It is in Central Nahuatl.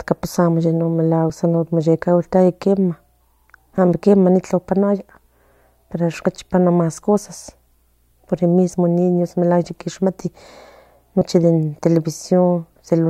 amo maguitiaya amo quem paguaya pero ahora más cosas por el mismo in niños ye kishmati celular televisión